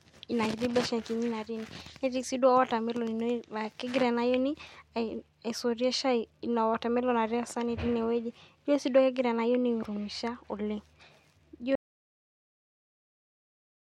ina kitii beshen naati ineweji. Neeti sii dio watermelon ineweji naa kegira ema ayioni asoitie. Shai ina watermelon naati inaweji. Ijo sii kegira ena ayioni aii hurumisha oleng' ijo